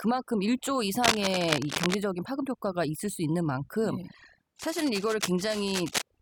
그만큼 1조 이상의 이 경제적인 파급 효과가 있을 수 있는 만큼 예. 사실은 이거를 굉장히